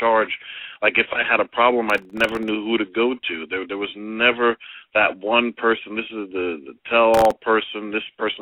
charge. Like if I had a problem, I never knew who to go to. There there was never that one person. This is the, the tell-all person. This person